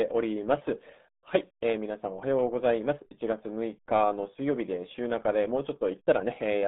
おります。はい、えー、皆さんおはようございます。1月6日の水曜日で週中でもうちょっと行ったらね、えー、